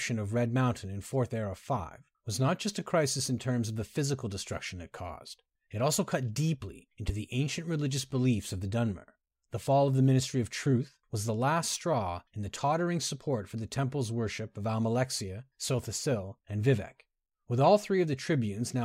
of Red Mountain in 4th Era 5 was not just a crisis in terms of the physical destruction it caused, it also cut deeply into the ancient religious beliefs of the Dunmer. The fall of the Ministry of Truth was the last straw in the tottering support for the temple's worship of Almalexia, Sotha Sil, and Vivec, with all three of the tribunes now